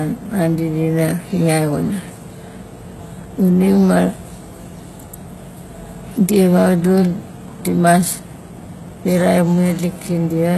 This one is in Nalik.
nandi dina fingai wana xuning ma dia vaudul dimas firai amu naalik sindia